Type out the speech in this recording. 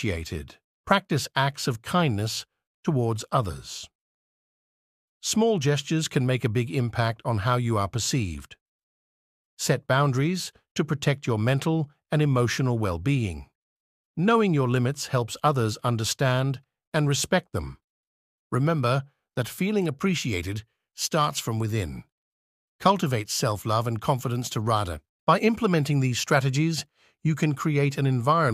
appreciated. Practice acts of kindness towards others. Small gestures can make a big impact on how you are perceived. Set boundaries to protect your mental and emotional well-being. Knowing your limits helps others understand and respect them. Remember that feeling appreciated starts from within. Cultivate self-love and confidence to Rada. By implementing these strategies, you can create an environment